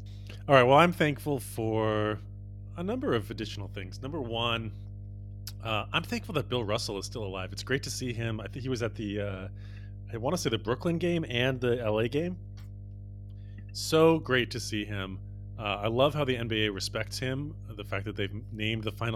All right. Well, I'm thankful for a number of additional things. Number one, uh, I'm thankful that Bill Russell is still alive. It's great to see him. I think he was at the, uh, I want to say the Brooklyn game and the LA game. So great to see him. Uh, I love how the NBA respects him. The fact that they've named the Finals